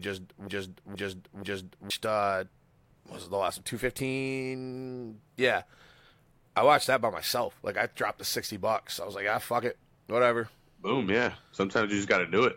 watched uh, was the last one? 215. Yeah. I watched that by myself. Like I dropped the 60 bucks. I was like, ah, fuck it. Whatever. Boom. Yeah. Sometimes you just got to do it.